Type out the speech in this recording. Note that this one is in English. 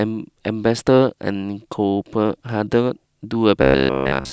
am am bastard and coper harder do a better job than